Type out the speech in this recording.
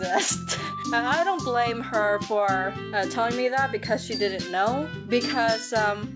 exist. I don't blame her for uh, telling me that because she didn't know. Because um,